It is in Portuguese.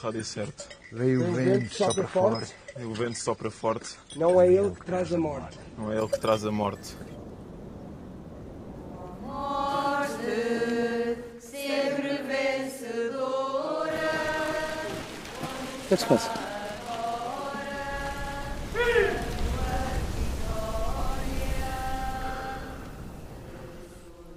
errado e certo. Vem o vento sopra forte. Vem o vento sopra forte. Não é ele que traz a morte. Não é ele que traz a morte. sempre vencedora. O que é que se passa?